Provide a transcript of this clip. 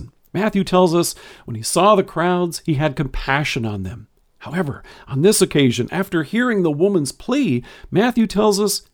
Matthew tells us when he saw the crowds, he had compassion on them. However, on this occasion, after hearing the woman's plea, Matthew tells us